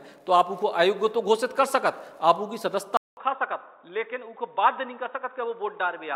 तो आप उनको अयोग्य तो घोषित कर सकत आप उनकी सदस्यता तो खा सकत लेकिन उनको बाध्य नहीं कर सकत कि वो वोट डाले